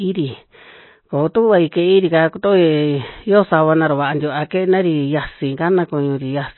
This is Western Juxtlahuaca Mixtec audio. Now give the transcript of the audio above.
ri ko kutuvai kuie'i ri kaa kutoi yo sava nara va'a nti va'a kuie'e na ri yasi kána kuñuri ra yasi